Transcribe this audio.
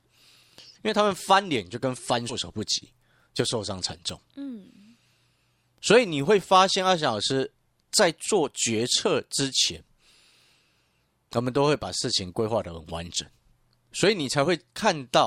因为他们翻脸就跟翻手不及，就受伤惨重。嗯，所以你会发现阿翔老师在做决策之前，他们都会把事情规划的很完整，所以你才会看到、